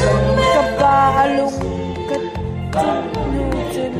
Ka pa a lung ka cunh hnu cun